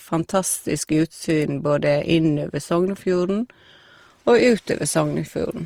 fantastisk utsyn både innover Sognefjorden og utover Sognefjorden.